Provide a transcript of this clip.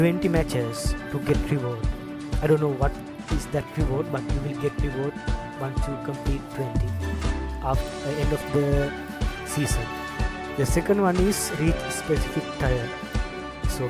20 matches to get reward i don't know what is that reward but you will get reward once you complete 20 after the end of the season the second one is reach specific tire. so